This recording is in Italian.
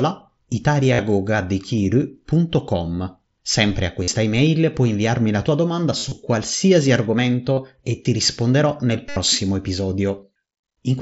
itariagogadikiru.com. Sempre a questa email puoi inviarmi la tua domanda su qualsiasi argomento e ti risponderò nel prossimo episodio. In